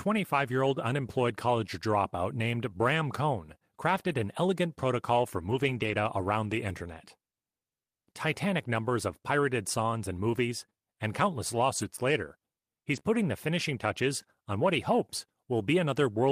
25 year old unemployed college dropout named Bram Cohen crafted an elegant protocol for moving data around the internet. Titanic numbers of pirated songs and movies, and countless lawsuits later, he's putting the finishing touches on what he hopes will be another world